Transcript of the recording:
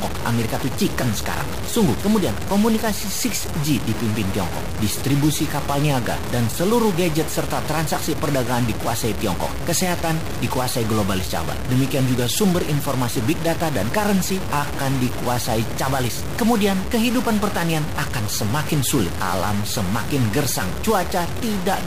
Amerika tuh chicken sekarang. Sungguh. Kemudian komunikasi 6G dipimpin Tiongkok. Distribusi kapal niaga dan seluruh gadget serta transaksi perdagangan dikuasai Tiongkok. Kesehatan dikuasai globalis cabal. Demikian juga sumber informasi big data dan currency akan dikuasai cabalis. Kemudian kehidupan pertanian akan semakin sulit. Alam semakin gersang. Cuaca tidak